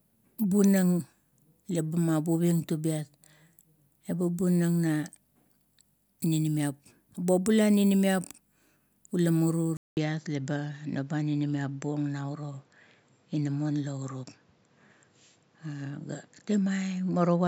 bunang, la mabuving tubiat, eba bunang na ninimaip, baobula ninimiap ula muru tubiat leba noba ninimiap buong nauro inamon laurup. ga temaieng morowa